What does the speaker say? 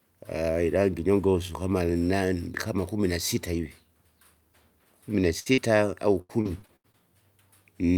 irangi nyongosu kama linane kama kumi nasita ivi, kumi nasita au kumi,